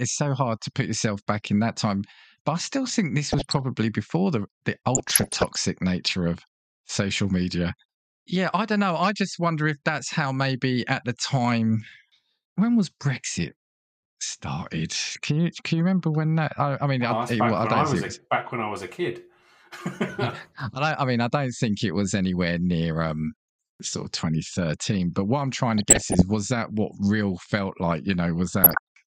it's so hard to put yourself back in that time. But I still think this was probably before the, the ultra toxic nature of social media. Yeah, I don't know. I just wonder if that's how maybe at the time, when was Brexit? started can you can you remember when that i, I mean oh, I, it, well, I, I was a, back when i was a kid I, I mean, I don't think it was anywhere near um, sort of 2013. But what I'm trying to guess is, was that what real felt like? You know, was that?